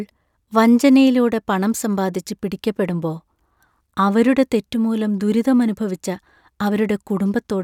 വഞ്ചനയിലൂടെ പണം സമ്പാദിച്ച് പിടിക്കപ്പെടുമ്പോ, അവരുടെ തെറ്റു മൂലം ദുരിതമനുഭവിച്ച അവരുടെ കുടുംബത്തോട്